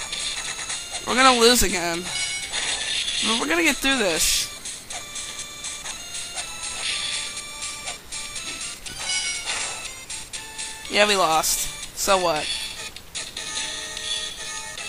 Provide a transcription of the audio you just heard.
We're gonna lose again. But we're gonna get through this. Yeah, we lost. So what?